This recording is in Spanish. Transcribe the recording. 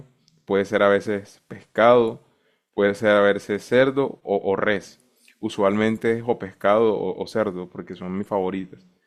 puede ser a veces pescado, puede ser a veces cerdo o, o res. Usualmente es o pescado o, o cerdo porque son mis favoritas.